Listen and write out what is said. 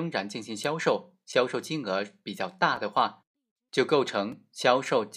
仍然进行销售，销售金额比较大的话，就构成销售